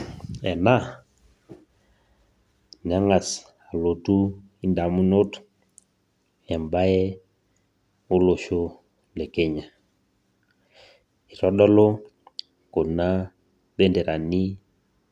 ena nengas alotu indamunot olosho lekenya , itodolu kuna benderani